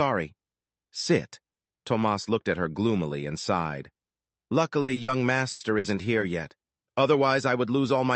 sorry. Sit. Tomas looked at her gloomily and sighed. Luckily, young master isn't here yet. Otherwise, I would lose all my